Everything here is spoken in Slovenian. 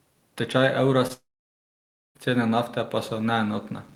Tečaj evra cene nafte pa so neenotne.